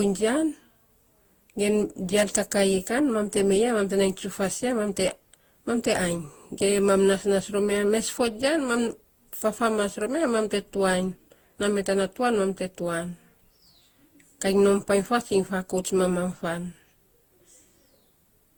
buiny jian, ge jian kakaii kan mam te mei ya, mam te nai tsufas ya, mam mam te mam te ainy, ge mam nasnas rom ya, mes fo jian mam fafamas rom ya, mam te tuwan, naa me tana tuwan mam te tuwan, kainy nom painy fats iny fakauts mamam fan.